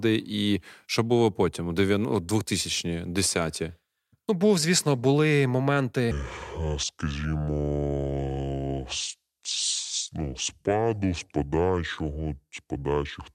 і що було потім? У 2010 ну, ті Ну, був, звісно, були моменти, е, скажімо, ну, спаду, спадаючого, спадаючих